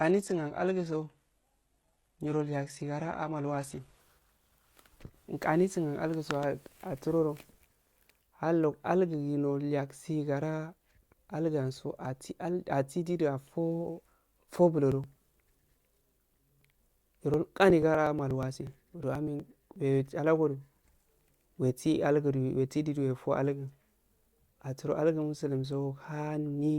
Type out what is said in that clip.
nqani sun agualgu niro ilyaksi ngara almawatsi nqani gin ahun algugo aguro doh halloh algu nolya gsi gara algu ahsso assi didu affo buletoh niro qani ngara amalwatsi wechalago wetsi du wefo algu atsur algun musulum so hanigi